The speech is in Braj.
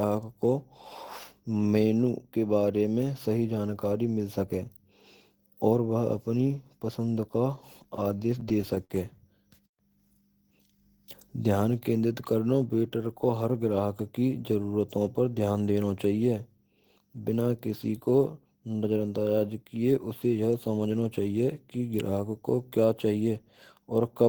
graahak ko menu ke bare mai shi jaankari mil ske. Aur vah apni psand ka adesh de ske. Dhyan kendrit krno vetro ki har grahak ki jarurato pr dhyan deno chahiie. Bina kisi ko najarandaaj kiye usee smajhna chahiie ki grahak ko kya chahiye.